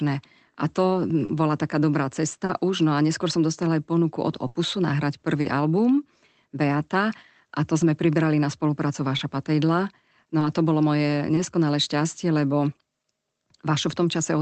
A to bola taká dobrá cesta už, no a neskôr som dostala aj ponuku od Opusu nahrať prvý album, Beata, a to sme pribrali na spoluprácu Váša Patejdla. No a to bolo moje neskonalé šťastie, lebo Vašo v tom čase